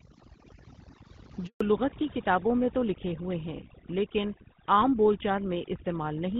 لغت کی کتابوں میں تو لکھے ہوئے ہیں لیکن عام بول چال میں استعمال نہیں